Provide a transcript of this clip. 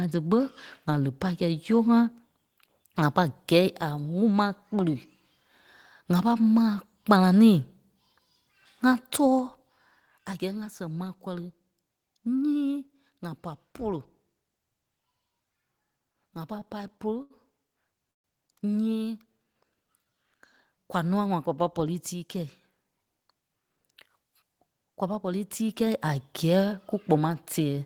ŋai tí ɓé ŋa li pâi kɛi yɔɔ-ŋa, ŋa pâi gɛi a ŋúŋ ma kpiri. Ŋa pâi maa kpananii, ŋa tɔ̂ɔ a gɛɛ ŋa sɛŋ ma kɔri. Nyii ŋa pa polu; ŋa pai pâi polu nyii kwa núa-ŋai kwa pâi pɔri tíi kɛi. Kwa pɔ pɔri tíi kɛi a gɛɛ kú kpɔma tɛ̀ɛ